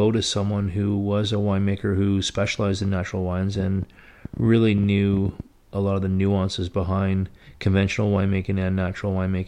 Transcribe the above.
to someone who was a winemaker who specialized in natural wines and really knew a lot of the nuances behind conventional winemaking and natural winemaking.